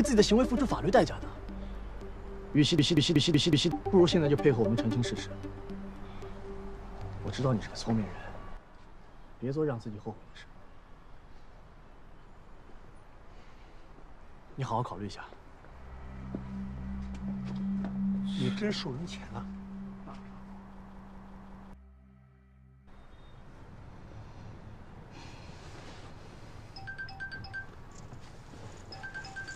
自己的行为付出法律代价的。与其等不如现在就配合我们澄清事实。我知道你是个聪明人，别做让自己后悔的事。你好好考虑一下。你真收人钱了？